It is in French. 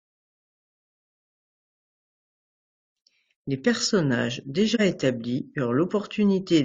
Les personnages déjà établis eurent l'opportunité